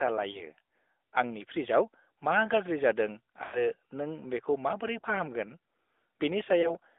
लायो-आंनि फ्रिजआव मा गाज्रि जादों नों बेखौ माबोरै फाहामगोन, बेनि सायाव